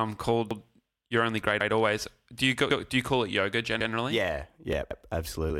um, called "You're Only Great Always." Do you go, do you call it yoga generally? Yeah, yeah, absolutely.